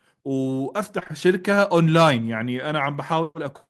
وافتح شركة اونلاين يعني انا عم بحاول اكون